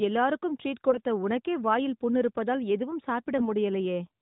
எல்லாருக்கும் ட்ரீட் கொடுத்த உனக்கே வாயில புண் இருப்பதால் எதுவும் சாப்பிட முடியலயே